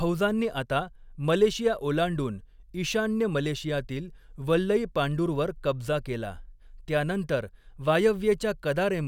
फौजांनी आता मलेशिया ओलांडून ईशान्य मलेशियातील वल्लईपांडुरवर कब्जा केला, त्यानंतर वायव्येच्या कदारेमवर